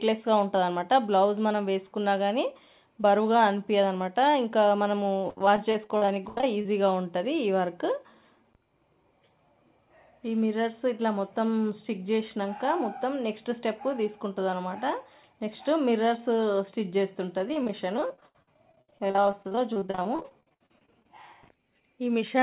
వెయిట్లెస్గా ఉంటుంది అనమాట బ్లౌజ్ మనం వేసుకున్నా కానీ బరువుగా అనిపించదు అనమాట ఇంకా మనము వాష్ చేసుకోవడానికి కూడా ఈజీగా ఉంటుంది ఈ వర్క్ ఈ మిర్రర్స్ ఇట్లా మొత్తం స్టిక్ చేసినాక మొత్తం నెక్స్ట్ స్టెప్ తీసుకుంటుంది అనమాట నెక్స్ట్ మిర్రర్స్ స్టిచ్ చేస్తుంటుంది ఈ మిషన్ ఎలా వస్తుందో చూద్దాము ఈ